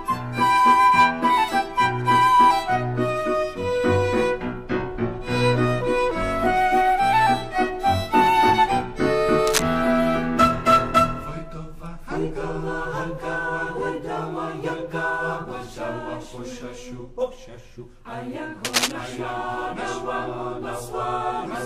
Hanka, Hanka, Hanka. siasiu, po siasiu. A jak na siadała na na sławę,